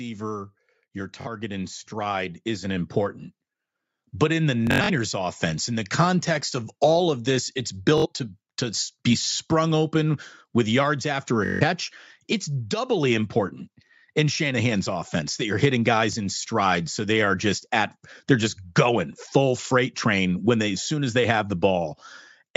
receiver, your target in stride isn't important. But in the Niners offense, in the context of all of this, it's built to to be sprung open with yards after a catch. It's doubly important in Shanahan's offense that you're hitting guys in stride. So they are just at, they're just going full freight train when they, as soon as they have the ball.